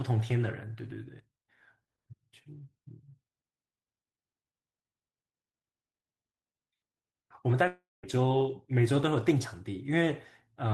同天的人，对对对，群。我们大周每周都有定场地，因为